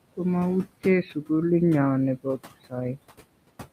komautye sugulinyo nebo kipsoen